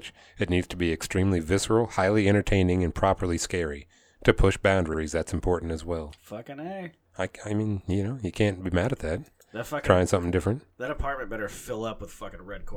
It needs to be extremely visceral, highly entertaining, and properly scary. To push boundaries, that's important as well. Fucking A. I, I mean, you know, you can't be mad at that. That fucking, Trying something different. That apartment better fill up with fucking red